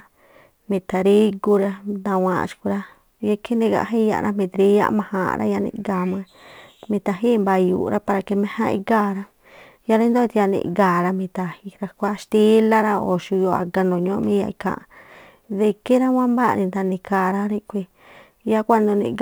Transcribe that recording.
mitharígu thawaan xúꞌkhu̱ rá, yáá ikhí nigaꞌja iyaꞌ rá midriyáꞌ majaanꞌ rá yáá niꞌga̱a̱ má. Mi̱tha̱gii̱ mba̱yuuꞌ rá, para que méjánꞌ igáa̱ rá, yáá ríndo̱o ítha̱ya̱a niꞌga̱a̱ rá, mi̱thajija mi̱tha̱kuáá xtílá rá o̱ xuñuuꞌ aga jndoo ñúú má iyaaꞌ ikháánꞌ, de ikhí rá wámbáa̱ nithani ikhaa rá, yáá cuandoo niga̱a̱